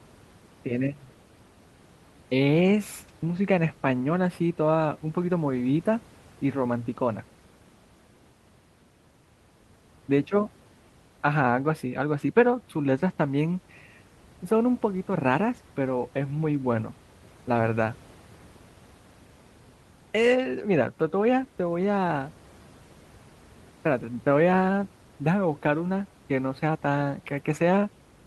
tiene. Es música en español así, toda un poquito movidita y romanticona. De hecho, ajá, algo así, algo así. Pero sus letras también son un poquito raras, pero es muy bueno, la verdad. Eh, mira, te, te voy a, te voy a Espérate, te voy a, déjame buscar una que no sea tan, que, que sea